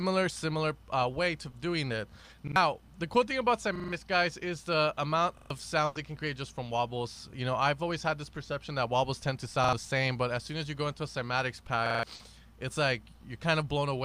similar similar uh, way to doing it now the cool thing about cymatics guys is the amount of sounds they can create just from wobbles you know I've always had this perception that wobbles tend to sound the same but as soon as you go into a cymatics pack it's like you're kind of blown away